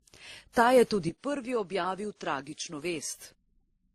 Ta je tudi prvi objavil tragično vest.